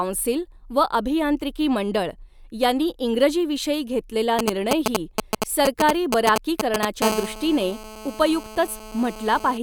council व अभियांत्रिकी मंडळ यांनी इंग्रजीविषयी घेतलेला निर्णयही सरकारी बराकीकरणाच्या दृष्टीने उपयुक्तच म्हटला